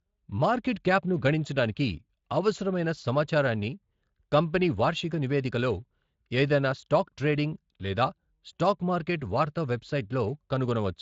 Market క్యాప్ను గణించడానికి అవసరమైన సమాచారాన్ని కంపెనీ వార్షిక నివేదికలో, ఏదైనా స్టాక్ ట్రేడింగ్ లేదా స్టాక్ మార్కెట్ వార్తా వెబ్సైట్లో కనుగొనవచ్చు.